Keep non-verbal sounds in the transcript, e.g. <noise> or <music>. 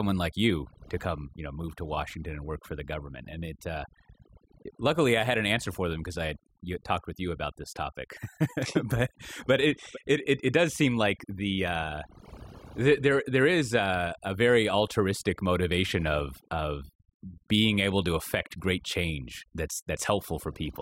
someone like you to come, you know, move to Washington and work for the government? And it. Uh, luckily, I had an answer for them because I had you, talked with you about this topic, <laughs> but but it, it it does seem like the uh, there there is a, uh, a, very altruistic motivation of of being able to affect great change that's that's helpful for people